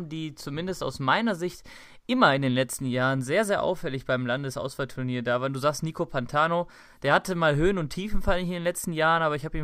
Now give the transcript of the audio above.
die zumindest aus meiner Sicht immer in den letzten Jahren sehr, sehr auffällig beim Landesauswahlturnier da waren. Du sagst Nico Pantano, der hatte mal Höhen und Tiefen, fand ich in den letzten Jahren, aber ich habe ihn